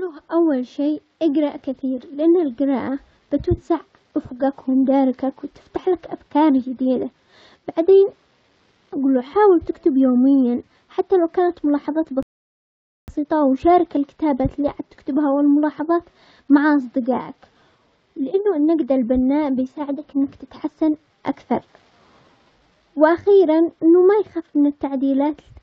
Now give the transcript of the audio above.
له اول شيء اقرأ كثير لان القراءة بتوسع افققك مداركك وتفتح لك افكار جديدة، بعدين اقول له حاول تكتب يوميا حتى لو كانت ملاحظات بسيطة، وشارك الكتابات اللي عاد تكتبها والملاحظات مع اصدقائك، لانه النقد البناء بيساعدك انك تتحسن اكثر، واخيرا انه ما يخاف من التعديلات